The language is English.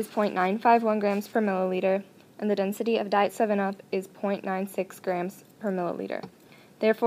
0.951 grams per milliliter, and the density of Diet 7-Up is 0.96 grams per milliliter. Therefore,